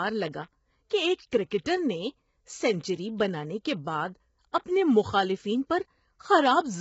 لگا کہ ایک کرکٹر نے سنچری بنانے کے بعد اپنے مخالفین پر خراب